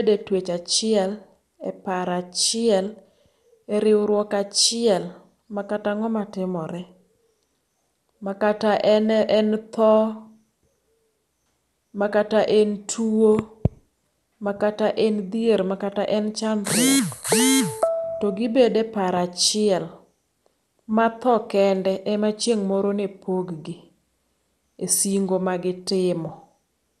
bede twech achiel, eparo achiel, eriwruok achiel, makata ang'oma timore, makata en thoo, makata en tuo, makata en dhier, makata en chandruok, to gi bedo eparoo achiel matho kende emachieng' moro nepoggi esingo magitimo.